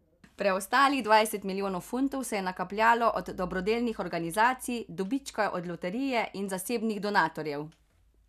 Preostalih dvajset milijonov funtov se je nakapljalo od dobrodelnih organizacij, dobička od loterije in zasebnih donatorjev.